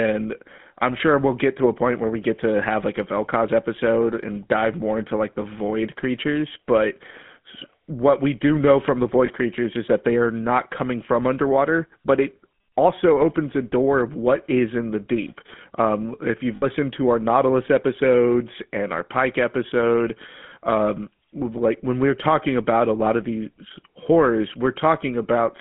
and I'm sure we'll get to a point where we get to have like a Vel'Koz episode and dive more into like the void creatures. But what we do know from the void creatures is that they are not coming from underwater, but it also opens a door of what is in the deep. Um, if you've listened to our Nautilus episodes and our Pyke episode, um, like when we're talking about a lot of these horrors, we're talking about